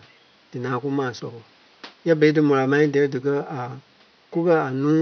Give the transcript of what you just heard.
dí ŋaŋ kú maa sɔlɔ ɓo. Yɛ berei dí mó la ma díyɛ dikɛ a kukɛ a núu